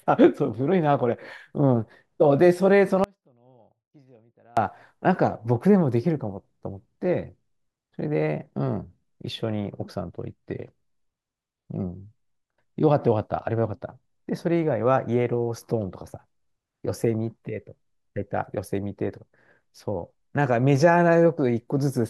あ、そう、古いな、これ。うん。そうで、それ、そのら、なんか僕でもできるかもと思って、それで、うん、一緒に奥さんと行って、うん。よかったよかった。あれはよかった。で、それ以外はイエローストーンとかさ、寄せみてと。出た、寄せみてとか。そう。なんかメジャーなよく一個ずつ